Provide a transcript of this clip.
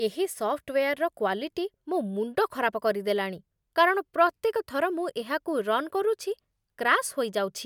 ଏହି ସଫ୍ଟୱେୟାରର କ୍ଵାଲିଟି ମୋ ମୁଣ୍ଡ ଖରାପ କରିଦେଲାଣି, କାରଣ ପ୍ରତ୍ୟେକ ଥର ମୁଁ ଏହାକୁ ରନ୍ କରୁଛି, କ୍ରାସ ହୋଇଯାଉଛି।